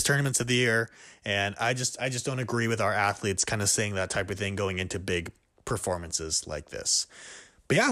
tournaments of the year, and I just I just don't agree with our athletes kind of saying that type of thing going into big performances like this. But yeah,